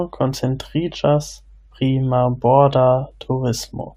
koncentriĝas pri marborda turismo.